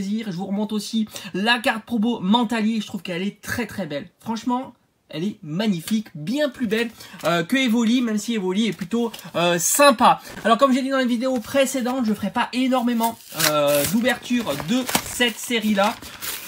plaisir. Je vous remonte aussi la carte Probo Mentalier, je trouve qu'elle est très très belle. Franchement, elle est magnifique, bien plus belle euh, que Evoli, même si Evoli est plutôt euh, sympa. Alors comme j'ai dit dans les vidéos précédentes, je ne ferai pas énormément euh, d'ouverture de cette série-là.